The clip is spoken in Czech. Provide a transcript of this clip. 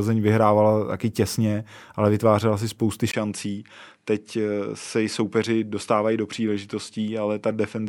Plzeň vyhrávala taky těsně, ale vytvářela si spousty šancí. Teď se i soupeři dostávají do příležitostí, ale ta defenziva